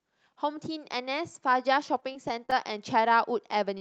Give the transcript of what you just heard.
HomeTeam N S Fajar Shopping Centre and Cedarwood Avenue